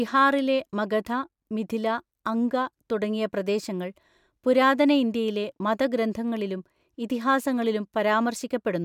ബിഹാറിലെ മഗധ, മിഥില, അംഗ തുടങ്ങിയ പ്രദേശങ്ങൾ പുരാതന ഇന്ത്യയിലെ മതഗ്രന്ഥങ്ങളിലും ഇതിഹാസങ്ങളിലും പരാമർശിക്കപ്പെടുന്നുണ്ട്.